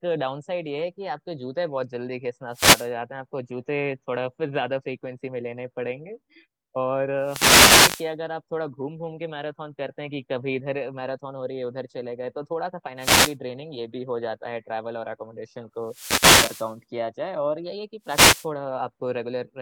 down side ये है कि आपके जूते बहुत जल्दी घिसना स्टार्ट हो जाते हैं आपको जूते थोड़ा फिर ज्यादा फ्रीक्वेंसी में लेने पड़ेंगे और अ, हाँ ये है कि अगर आप थोड़ा घूम घूम के मैराथन करते हैं कि कभी इधर मैराथन हो रही है उधर चले गए तो थोड़ा सा फाइनेंशियली ड्रेनिंग ये भी हो जाता है ट्रैवल और अकोमोडेशन को अगर काउंट किया जाए और यही है कि प्रैक्टिस थोड़ा आपको रेगुलर